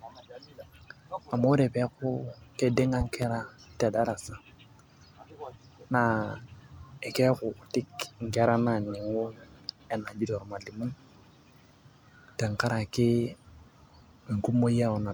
amu ore peeku kiding'a nkera tedarasa. ekeeku kutik nkera naaning'u enajito ormalimui tenkaraki, enkumoi.